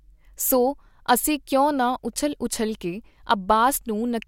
ਸੋ, ਅਸੀਂ ਕਿਉਂ ਨਾ ਉਛਲ-ਉਛਲ ਕੇ ਅੱਬਾਸ ਨੂੰ